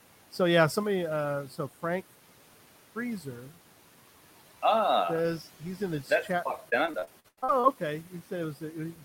So yeah, somebody. Uh. So Frank Freezer. Ah. he's in the chat. Fox Down Under. Oh, okay. He said it was. A, he